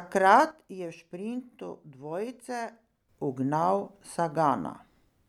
Takrat je v šprintu dvojice ugnal Sagana.